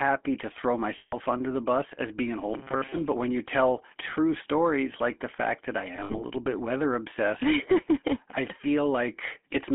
happy to throw myself under the bus as being an old person. But when you tell true stories like the fact that I am a little bit weather obsessed I feel like it's